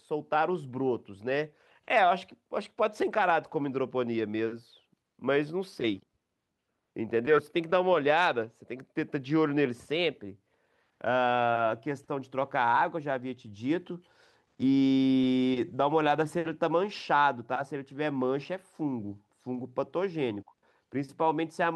soltar os brotos, né? É, eu acho que, acho que pode ser encarado como hidroponia mesmo, mas não sei. Entendeu? Você tem que dar uma olhada, você tem que ter tá de olho nele sempre. A questão de trocar água, já havia te dito. E dar uma olhada se ele tá manchado, tá? Se ele tiver mancha, é fungo, fungo patogênico. Principalmente se a